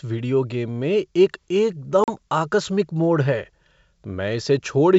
Video game में एक एकदम आकस्मिक मोड़ है। मैं इसे छोड़